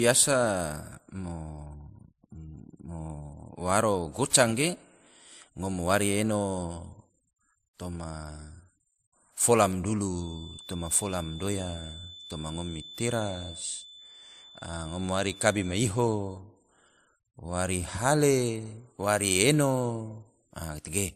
biasa mo waro gocaa ge, ngom wari eno toma fola ma dulu, toma fola ma doya, toma ngom ma teras, ngom wari kabi ma iho, wari hale, wari eno. a gatege